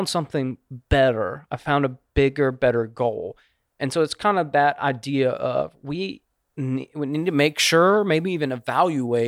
something better. I found a bigger, better goal. And so it's kind of that idea of we we need to make sure, maybe even evaluate,